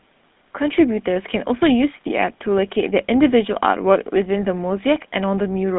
contributors can also use the app to locate their individual artwork within the mosaic and on the mural